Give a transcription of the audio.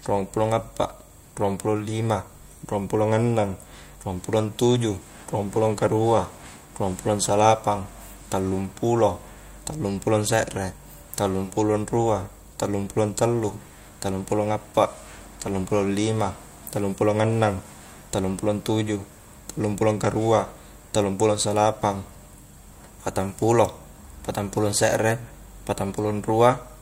ruang pulo appa, ruang pulo lima, ruang pulo annang, ruang pulo tuju, ruang pulo karua, ruang pulo salapang, tallung pulo, tallung pulo se're, tallung pulo rua, tallung pulo tallu tallung pulo appa, tallung pulo lima, tallung pulo annang, tallung pulo tuju, tallung pulo karua, tallung pulo salapang, patang pulo, patang pulo se're, patang pulo rua,